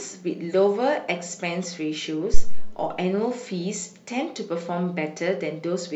with lower expense ratios or annual fees tend to perform better than those